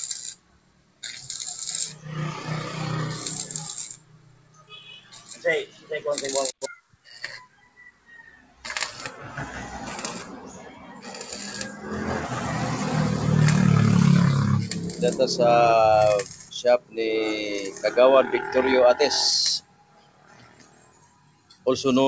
Say, say kung say mo data sa shop ni Kagawan Victorio Ates also known